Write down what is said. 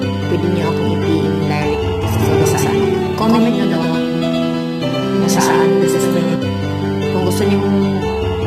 pwede niyo akong i-PM direct doon sa ano. comment na doon kung saan gusto niyo. Kung gusto niyo